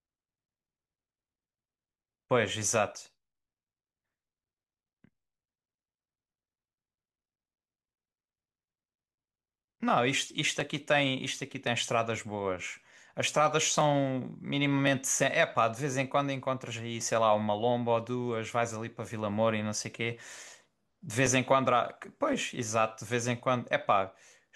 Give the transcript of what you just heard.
Pois, exato. Não, isto, isto aqui tem, isto aqui tem estradas boas. As estradas são minimamente sem... Epá, de vez em quando encontras aí, sei lá, uma lomba ou duas, vais ali para Vila Moura e não sei quê. De vez em quando há... Pois, exato, de vez em quando. Epá,